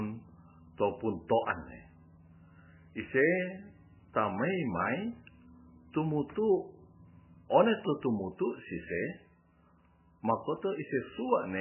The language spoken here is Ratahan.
topun toan ne ise tamai mai tumotu one tu tumotu sise mokoto ise suane